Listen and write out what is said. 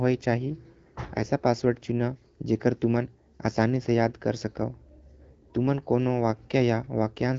होए। चाहिए ऐसा पासवर्ड चुनो जेकर तुमान आसानी से याद कर सको। तुमान कोनो वाक्य या वाक्यांश